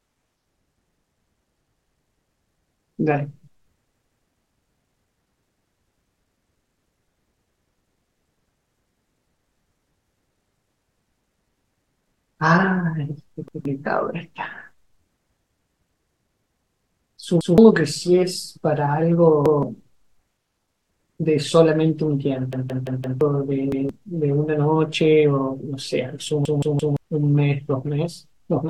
Dale. Ay, qué complicado está. Supongo que si es para algo de solamente un tiempito o algo de, de una noche o no sé, al sumo un mes, dos meses, dos